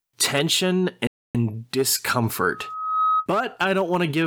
tension and discomfort. But I don't want to give